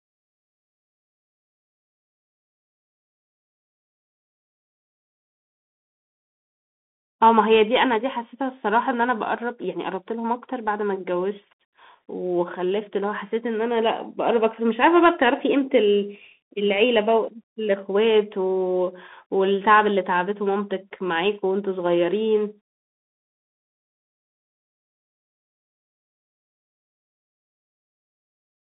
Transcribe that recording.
اه ما هي دي انا دي حسيتها الصراحه ان انا بقرب يعني قربت لهم اكتر بعد ما اتجوزت وخلفت اللي هو حسيت ان انا لا بقرب اكتر مش عارفه بقى بتعرفي قيمه ال- العيله بقى وقيمة الاخوات و... والتعب اللي تعبته مامتك معاكوا وانتوا صغيرين